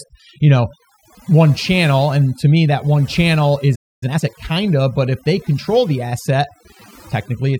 you know, one channel. And to me, that one channel is an asset, kind of, but if they control the asset, technically